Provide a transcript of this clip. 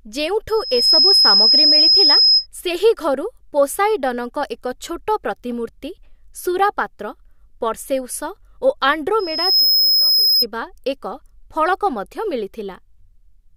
ଯେଉଁଠୁ ଏସବୁ ସାମଗ୍ରୀ ମିଳିଥିଲା, ସେହି ଘରୁ ପୋସାଇଡନଙ୍କ ଏକ ଛୋଟ ପ୍ରତିମୂର୍ତ୍ତି, ସୁରାପାତ୍ର, ପର୍ସେଉସ ଓ ଆଣ୍ଡ୍ରୋମେଡ଼ା ଚିତ୍ରିତ ହୋଇଥିବା ଏକ ଫଳକ ମଧ୍ୟ ମିଳିଥିଲା ।